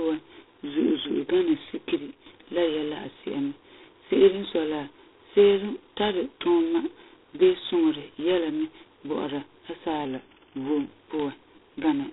puan zo'e zo'e gana sikeri la yɛla asi'a mɛ. Se'ere n sɔi la, seerum tari tuuma bii suŋerɛ yɛla mɛ bɔ'ɔra nɛresaala vom puan gana